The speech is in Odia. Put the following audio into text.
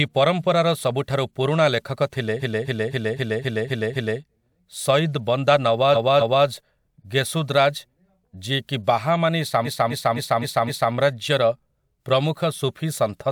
ପରମ୍ପରାର ସବୁଠାରୁ ପୁରୁଣା ଲେଖକ ଥିଲେ ସୟିଦ୍ ବନ୍ଦା ନୱାଜ୍ ଗେସୁଦ୍ରାଜ୍ ଯିଏକି ବାହାମାନୀ ସାମ୍ରାଜ୍ୟର ପ୍ରମୁଖ ସୁଫୀ ସନ୍ଥ